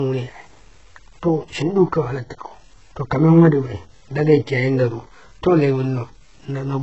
amune toshindu kawa liti kau to kamen waɗibai dagai kiya yi daru to lewune naga